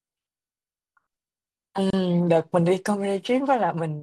Ừ, đợt mình đi comedy trip đó là mình